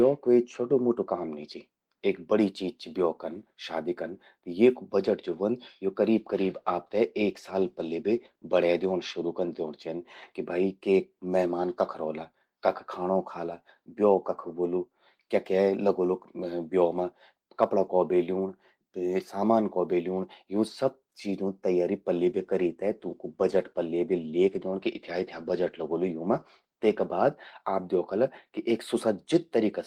ब्यो क्वे छ्वोटु-म्वोटु काम नी चि। एक बड़ी चीज चि ब्यो कन, शादी कन। येकु बजट ज्वो व्हंद, स्वो आपते करीब करीब एक साल पलि बे बणे द्योण शुरू करि द्योण चेंद, कि भई के मेहमान कख रौला, कख खाणौ खाला, ब्यो कख व्होलु, क्या क्या लगौलु ब्यो मां, कपड़ा कौ बे ल्यूंण, सामान कौ बे ल्यूंण, यूं सब चीजों की तैयारि पल्ये बे करि ते, तूंकु बजट पल्ये बे ल्येख द्यौंण कि इथ्या इथ्या बजट लगोलू यूं मां। तेका बाद आप द्योखला कि एक सुसज्जित तरीका